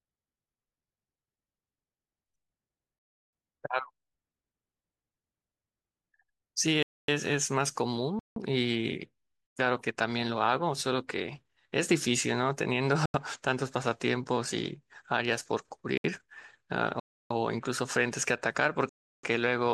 Sí, es, es más común y claro que también lo hago, solo que es difícil, ¿no? Teniendo tantos pasatiempos y áreas por cubrir, ah, o incluso frentes que atacar, porque luego